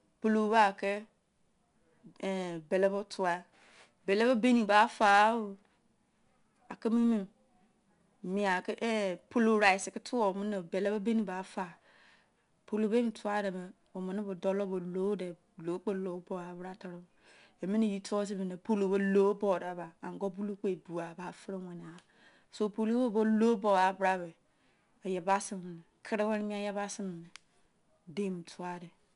pua lo my bale tua bow bar fa oh pulo nice ke tuo mene bini ba fai pulo be tiq den me omene dolo bo lei dele o mene ye fuo pulo low bo de ba an go bulo bo bua